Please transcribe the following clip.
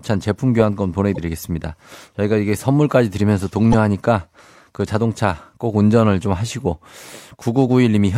협찬 제품 교환권 보내드리겠습니다. 저희가 이게 선물까지 드리면서 독려하니까 그 자동차 꼭 운전을 좀 하시고 9991님이